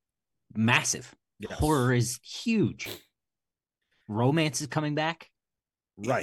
massive. Yes. Horror is huge. Romance is coming back. Right.